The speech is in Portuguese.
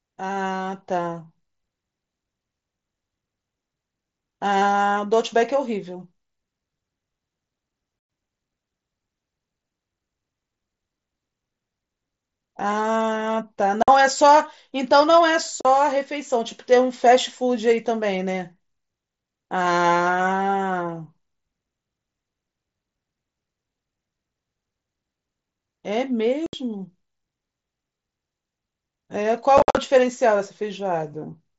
Ah, tá. Ah, o do Outback é horrível. Ah, tá. Não é só. Então não é só a refeição, tipo, tem um fast food aí também, né? Ah, é mesmo? É, qual é o diferencial dessa feijoada?